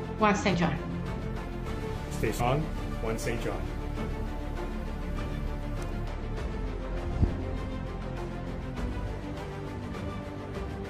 one St. John. Stay strong, one St. John.